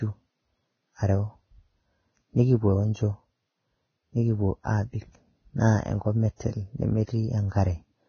areu, Nikipuo roncho. Nikipuo abik, naa enkop metel nemetii enkare,